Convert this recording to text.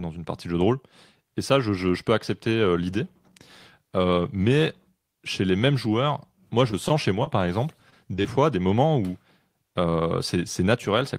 dans une partie de jeu de rôle. Et ça, je, peux accepter euh, l'idée. mais chez les mêmes joueurs, moi, je sens chez moi, par exemple, des fois des moments où c'est naturel, ça